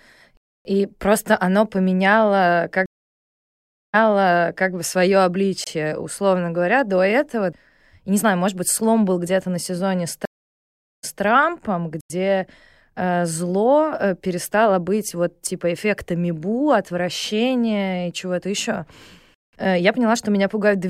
и просто оно поменяло как бы свое обличие, условно говоря, до этого. Не знаю, может быть, слом был где-то на сезоне с Трампом, где э, зло э, перестало быть вот типа эффекта мибу отвращения и чего-то еще. Э, я поняла, что меня пугают